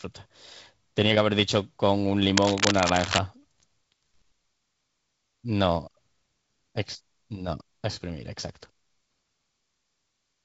fruta. Tenía que haber dicho con un limón o con una naranja. No, ex- no, exprimir, exacto.